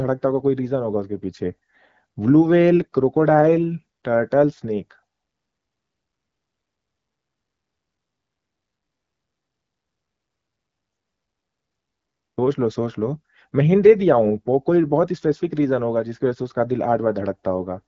धड़कता होगा कोई रीजन होगा उसके पीछे blue whale crocodile turtle snake सोच लो सोच लो मैं हिंट दे दिया हूँ वो कोई बहुत स्पेसिफिक रीजन होगा जिसकी वजह से उसका दिल आठ बार धड़कता होगा